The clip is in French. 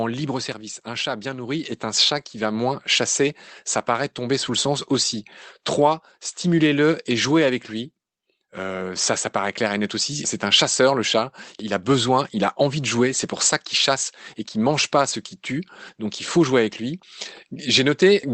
libre service. Un chat bien nourri est un chat qui va moins chasser. Ça paraît tomber sous le sens aussi. 3. Stimulez-le et jouez avec lui. Euh, ça, ça paraît clair et net aussi. C'est un chasseur, le chat. Il a besoin, il a envie de jouer. C'est pour ça qu'il chasse et qu'il mange pas ce qui tue. Donc, il faut jouer avec lui. J'ai noté,